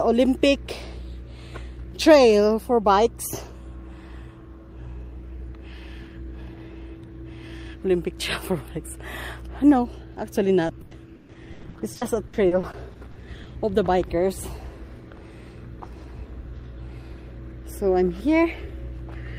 Olympic trail for bikes Olympic trail for bikes no actually not it's just a trail of the bikers so I'm here